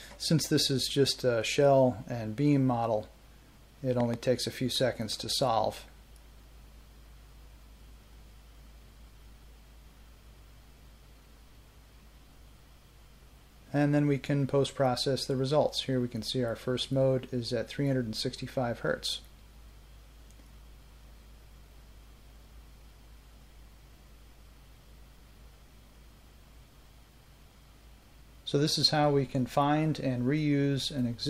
Since this is just a shell and beam model, it only takes a few seconds to solve. and then we can post-process the results. Here we can see our first mode is at 365 hertz. So this is how we can find and reuse an